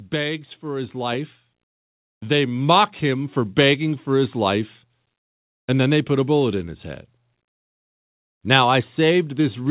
begs for his life. They mock him for begging for his life. And then they put a bullet in his head. Now, I saved this